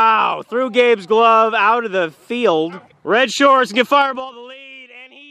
Wow, through Gabe's glove, out of the field. Red Shorts can fireball the lead, and he